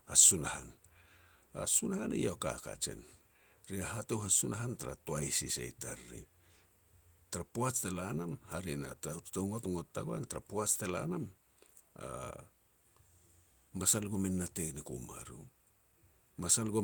a Sunahan. A Sunahan eiau a ka kajen, ri hatouh a Sunahan tara toai sisia i tariri. Tara poaj te la nam, hare na tara tou ngotnogt tagoan tar poaj te la nam, masal komin natei ni kuma ru, masal